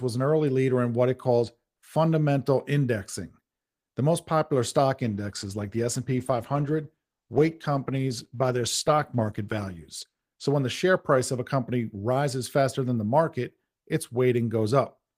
was an early leader in what it calls fundamental indexing. The most popular stock indexes like the S&P 500 weight companies by their stock market values. So when the share price of a company rises faster than the market, its weighting goes up.